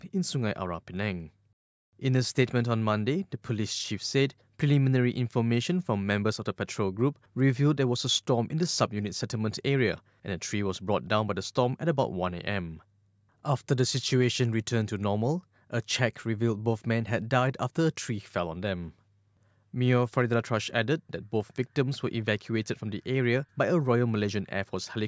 in Sungai Ara, Penang. In a statement on Monday, the police chief said preliminary information from members of the patrol group revealed there was a storm in the subunit settlement area and a tree was brought down by the storm at about 1 am. After the situation returned to normal, a check revealed both men had died after a tree fell on them. Mior Faridalathrash added that both victims were evacuated from the area by a Royal Malaysian Air Force